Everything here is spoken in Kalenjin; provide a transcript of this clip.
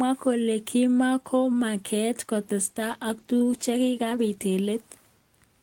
kole kimakombangat kotestai ak tukuk chekikabit eng let